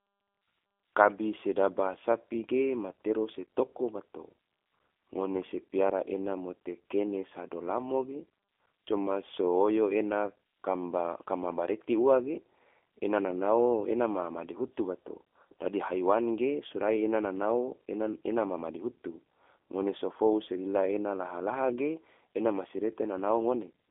Kabi sedaba sapi ge matero se toko bato, ngone se piara ene mote kene sodo lamo ge, coma so oyo ena kama barenti ua ge, ena na nao ena ma madihutu bato, dadi haiwan ge, sorai ena na nao ena ma madihutu, ngone so fou se lila ena laha-laha ge, ena masirete na nao ngone